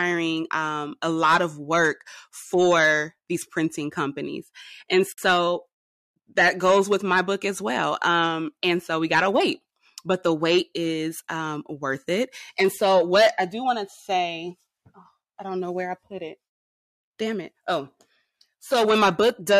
requiring um, a lot of work for these printing companies. And so that goes with my book as well. Um, and so we got to wait, but the wait is um, worth it. And so, what I do want to say I don't know where I put it. Damn it. Oh. So when my book does